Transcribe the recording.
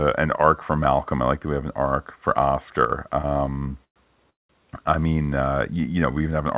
a, an arc for Malcolm. I like that we have an arc for Oscar. Um, I mean, uh, you, you, know, we even have an